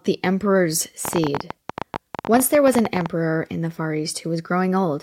The Emperor's Seed. Once there was an emperor in the Far East who was growing old